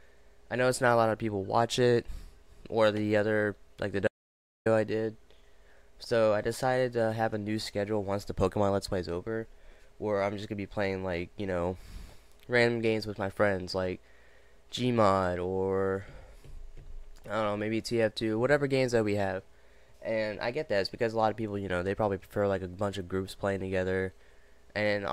I know it's not a lot of people watch it, or the other like the video I did. So I decided to have a new schedule once the Pokemon Let's Play is over, where I'm just gonna be playing like you know, random games with my friends like Gmod or I don't know maybe TF2, whatever games that we have. And I get that it's because a lot of people you know they probably prefer like a bunch of groups playing together, and